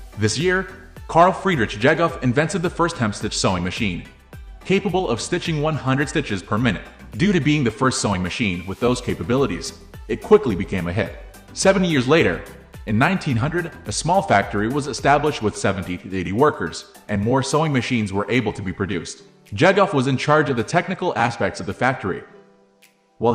This year, Carl Friedrich Gegauf invented the first hemstitch sewing machine, capable of stitching 100 stitches per minute. Due to being the first sewing machine with those capabilities, it quickly became a hit. Seven years later, in 1900, a small factory was established with 70 to 80 workers, and more sewing machines were able to be produced. Gegauf was in charge of the technical aspects of the factory, while